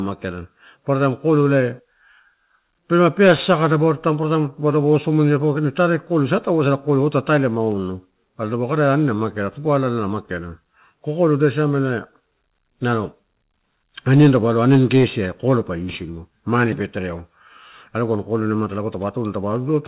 mageala paparataim kokoleu pelana pelama pea assaka paparataim dapa osomodia kee na tare kokoleu, ta, waisala kokoreu ota taila ma onu. Are taupe kada ani mageala, popoala mageala. Kokoleu ida siamela ah nalo aniani gesiai, kokoleu pa iusimua, mane pe tereau alogani kokoleu in amata lago taupe atuna, taupe alo atoatoria